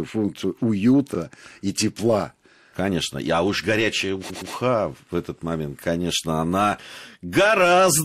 функцию уюта и тепла. Конечно. А уж горячая уха в этот момент, конечно, она гораздо